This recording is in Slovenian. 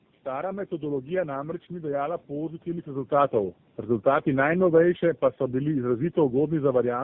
Stara metodologija namreč ni dajala pozitivnih rezultatov, rezultati najnovejše pa so bili izrazito ugodni za varianto